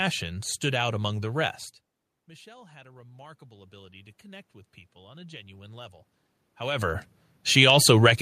compassion stood out among the rest. Michele had a remarkable ability to connect with people on a genuine level. However, she also